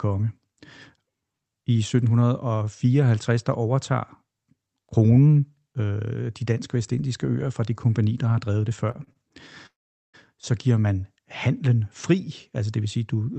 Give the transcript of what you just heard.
konge. I 1754 der overtager kronen øh, de dansk-vestindiske øer fra det kompani, der har drevet det før. Så giver man handlen fri, altså det vil sige, du,